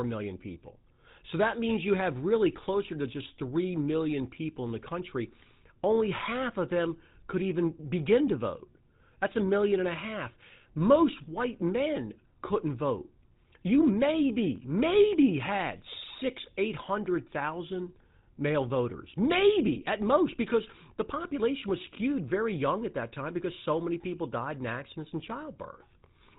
million people. So that means you have really closer to just 3 million people in the country. Only half of them could even begin to vote. That's a million and a half. Most white men couldn't vote. You maybe, maybe had six, 800,000 male voters. Maybe at most, because the population was skewed very young at that time because so many people died in accidents and childbirth